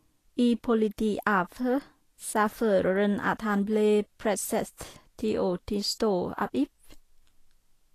I politiavhør sa føreren at han ble presset til å tilstå av If.